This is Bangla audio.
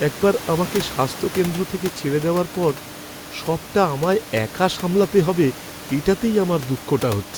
একবার আমাকে স্বাস্থ্যকেন্দ্র থেকে ছেড়ে দেওয়ার পর সবটা আমায় একা সামলাতে হবে এটাতেই আমার দুঃখটা হচ্ছে।